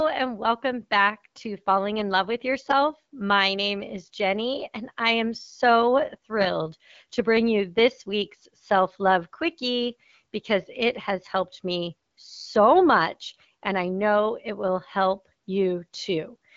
and welcome back to Falling in Love with Yourself. My name is Jenny, and I am so thrilled to bring you this week's self love quickie because it has helped me so much, and I know it will help you too.